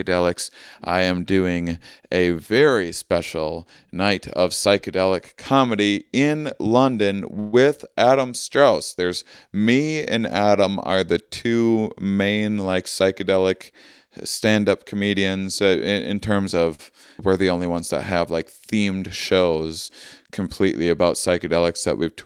psychedelics, I am doing a very special night of psychedelic comedy in London with Adam Strauss. There's me and Adam are the two main like psychedelic stand-up comedians uh, in, in terms of we're the only ones that have like themed shows completely about psychedelics that we've